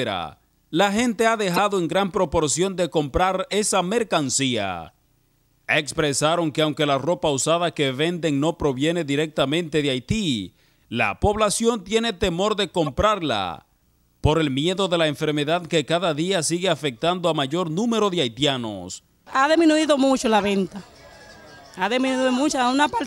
cólera, la gente ha dejado en gran proporción de comprar esa mercancía. Expresaron que aunque la ropa usada que venden no proviene directamente de Haití, la población tiene temor de comprarla por el miedo de la enfermedad que cada día sigue afectando a mayor número de haitianos. Ha disminuido mucho la venta ha de mucho, una parte,